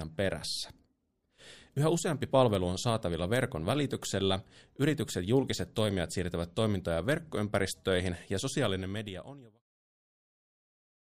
perässä. Yhä useampi palvelu on saatavilla verkon välityksellä, yritykset julkiset toimijat siirtävät toimintoja verkkoympäristöihin ja sosiaalinen media on jo vakiintunut osa kansalaisten